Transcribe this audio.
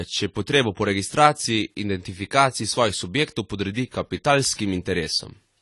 če potrebo po registraciji, identifikaciji svojih subjektov podredi kapitalskim interesom?